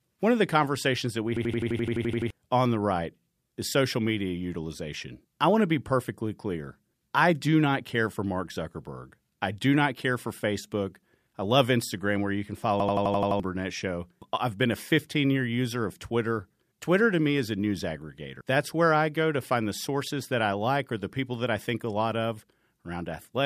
One of the conversations that we on the right is social media utilization. I want to be perfectly clear. I do not care for Mark Zuckerberg. I do not care for Facebook. I love Instagram, where you can follow Burnett Show. I've been a 15 year user of Twitter. Twitter to me is a news aggregator. That's where I go to find the sources that I like or the people that I think a lot of around